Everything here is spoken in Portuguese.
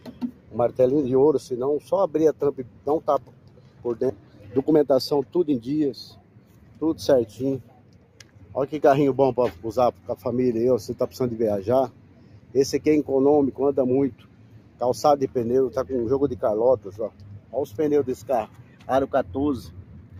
um martelinho de ouro, senão só abrir a tampa e não tá por dentro, Documentação tudo em dias, tudo certinho. Olha que carrinho bom para usar com a família. Eu, você tá precisando de viajar. Esse aqui é econômico, anda muito. Calçado de pneu, tá com um jogo de calotas, ó. Olha os pneus desse carro. Aro 14.